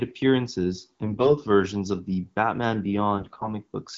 appearances in both versions of the "Batman Beyond" comic book